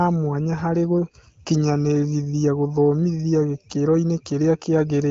mamwanya harĩ gũkinyanĩrithia gũthomithia gĩkĩroinĩ kĩrĩa kĩagĩrĩire